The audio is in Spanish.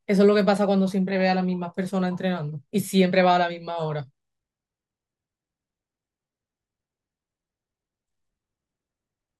Eso es lo que pasa cuando siempre ve a las mismas personas entrenando y siempre va a la misma hora.